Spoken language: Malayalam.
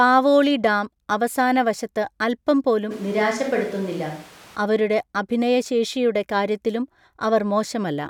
പാവോളി ഡാം അവസാന വശത്ത് അൽപ്പം പോലും നിരാശപ്പെടുത്തുന്നില്ല, അവരുടെ അഭിനയ ശേഷിയുടെ കാര്യത്തിലും അവർ മോശമല്ല.